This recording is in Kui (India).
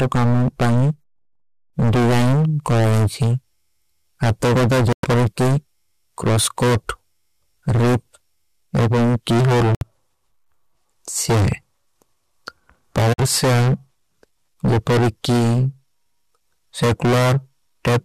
କାମୋଂ ପାଇଣୀ। ଡିଜାଇନ କରା ଦାଈଚୀ ଆତ୍ତୋଗଧା ଜେପରିକୀ କ୍ରୋସ୍କୋଟ ରିପ। ଏବଂ keyhole, saw, power saw, ଜେପରିକୀ, ସେକୁଲାର